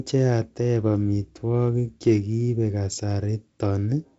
ateeb omitwogik chegiibe kasariton ii